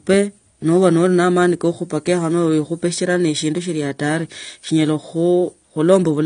okhupe nova noli na mani kokhupa kenyakhana oikhupe shichira ne shindu skuli hatari. Shinyela khu khulomba